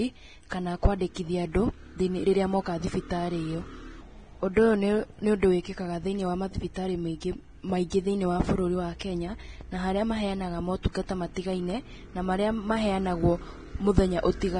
kana kwandĩkithia andũ, rĩrĩa moka thibitarĩ-inĩ ĩyo, Ũndũ ũyũ nĩ ũndũ wĩkĩkaga thĩ-inĩ wa mathibitarĩ maingĩ, thĩ-inĩ wa bũrũri wa Kenya, na harĩa maheanaga motungata matigaine, na marĩa maheanagwo mũthenya ũtigaine,